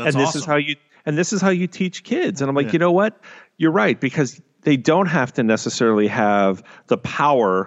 That's and this awesome. is how you and this is how you teach kids. And I'm like, yeah. you know what? You're right, because they don't have to necessarily have the power